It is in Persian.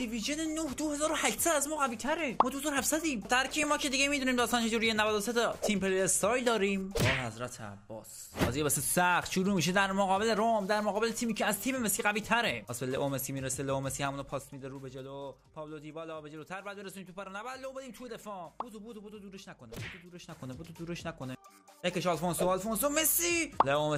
دیویژن 9 2800 از ما قوی تره ما 2700 ایم ترکیب ما که دیگه میدونیم داستان چجوریه 93 تا تیم پلی استایل داریم با حضرت عباس بازی بس سخت شروع میشه در مقابل روم در مقابل تیمی که از تیم مسی قوی تره پاس به لئو مسی میرسه لئو مسی همونو پاس میده رو به جلو پابلو دیبالا به تر بعد برسونیم تو رو نباید لو بدیم تو دفاع بودو بودو بودو دورش نکنه بودو دورش نکنه بودو دورش نکنه بکش آلفونسو آلفونسو مسی لو